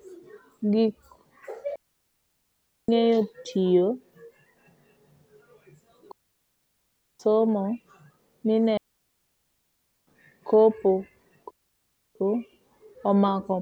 gik gineekitiyo somo mmineno kopo tipo omako